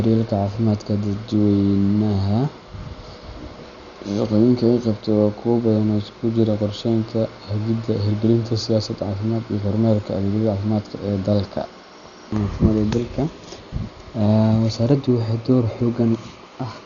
daryeelka caafimaadka dadweynaha. Shaqooyinka ay qabato waa kuwo badan oo isugu jira qorsheynta, hagidda, hirgelinta siyaasadaha caafimaad, iyo kormeerka adeegyada caafimaad ee dalka. Wasaaraddu waxay door hoggaan ah